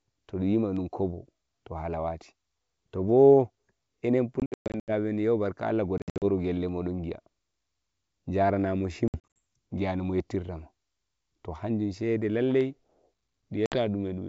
to dun yima dun kobo to hala wati to bo enen fulbe bandirabe lede godi jauro gellemodon giya jaranamo shim giya nomo yettirta hanjum shede lallai dunyi ata dun